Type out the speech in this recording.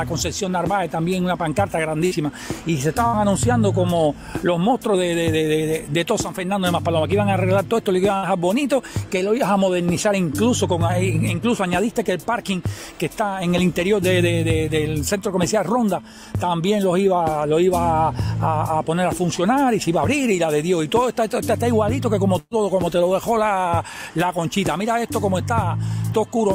Concepción Narváez también una pancarta grandísima. Y se estaban anunciando como los monstruos de, todo San Fernando de Maspaloma, que iban a arreglar todo esto, lo iban a dejar bonito, que lo ibas a modernizar incluso con eh, incluso añadiste que el parking que está en el interior del centro comercial Ronda también iba, lo iba a, poner a funcionar y se iba a abrir y la de Dios. Y todo está, está, igualito que como tú lo, como te lo dejó la, la conchita. Mira esto como está todo oscuro,